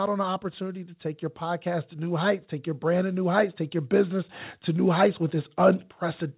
out on the opportunity to take your podcast to new heights take your brand to new heights take your business to new heights with this unprecedented